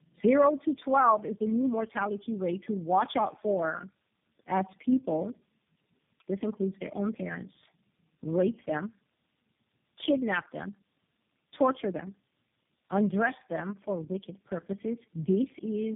0 to 12 is the new mortality rate to watch out for as people, this includes their own parents, rape them, kidnap them, torture them, undress them for wicked purposes. This